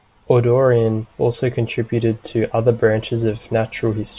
Audouin also contributed to other branches of natural history.